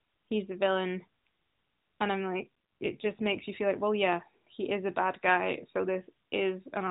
He's the villain, and I'm like, it just makes you feel like, well, yeah, he is a bad guy, so this is an